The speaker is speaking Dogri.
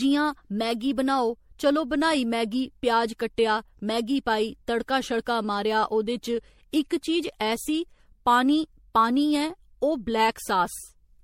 जि'यां मैगी बनाओ चलो बनाई मैगी प्याज कट्टेआ मैगी पाई तड़का शड़का मारेआ ओह्दे च इक चीज ऐसी पानी पानी ऐ ओह् ब्लैक सास